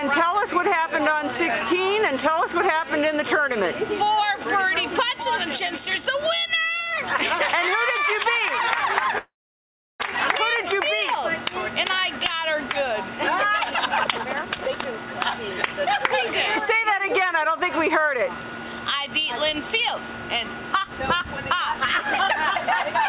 and tell us what happened on 16 and tell us what happened in the tournament. Four birdie putts and the Chinsters, the winner! and who did you beat? who did you beat? And I got her good. Say that again, I don't think we heard it. I beat Lynn Field and ha ha ha.